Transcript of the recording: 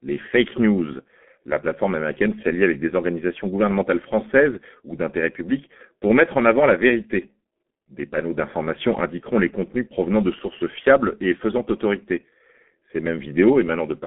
les fake news. La plateforme américaine s'allie avec des organisations gouvernementales françaises ou d'intérêt public pour mettre en avant la vérité. Des panneaux d'information indiqueront les contenus provenant de sources fiables et faisant autorité. Ces mêmes vidéos émanant de